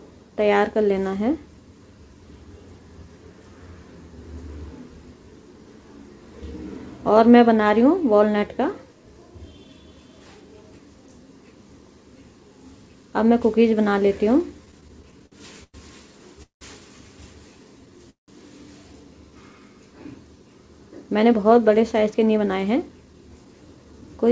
तैयार कर लेना है और मैं बना रही हूँ वॉलनट का अब मैं कुकीज़ बना लेती हूँ मैंने बहुत बड़े साइज़ के नहीं बनाए हैं कोई